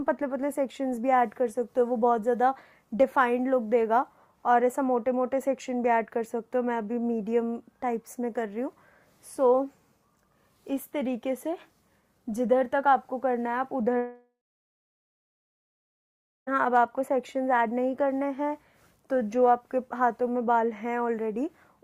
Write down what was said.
पतले पतले सेक्शंस भी ऐड कर सकते हो वो बहुत ज़्यादा डिफाइंड लुक देगा और ऐसा मोटे मोटे सेक्शन भी ऐड कर सकते हो मैं अभी मीडियम टाइप्स में कर रही हूँ सो so, इस तरीके से जिधर तक आपको करना है आप उधर हाँ अब आपको सेक्शंस ऐड नहीं करने हैं तो जो आपके हाथों में बाल हैं ऑलरेडी